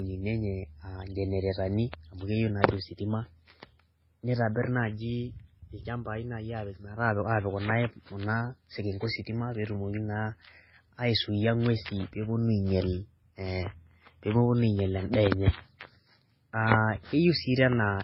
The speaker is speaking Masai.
imashinini enye aa ijeneretani amu keyieu naa duo ositima nitobir nayii ilchampai naaji apiik meeta aapik kuna kuna sekenke ositima peetumoki naa aisuiia ing'wesin pemeponu ainyal endaa enye keyui sii